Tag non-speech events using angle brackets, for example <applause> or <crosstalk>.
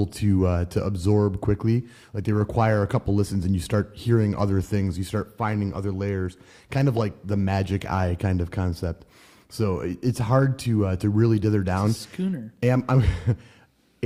to uh, to absorb quickly. Like they require a couple listens, and you start hearing other things. You start finding other layers, kind of like the magic eye kind of concept. So it's hard to uh, to really dither down. schooner. And I'm, I'm <laughs>